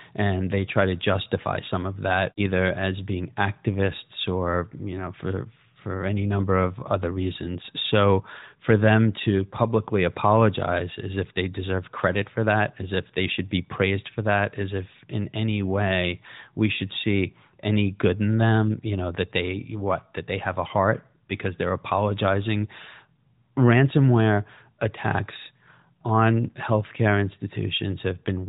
and they try to justify some of that either as being activists or you know for for any number of other reasons. So for them to publicly apologize as if they deserve credit for that, as if they should be praised for that, as if in any way we should see any good in them, you know, that they what that they have a heart because they're apologizing. Ransomware attacks on healthcare institutions have been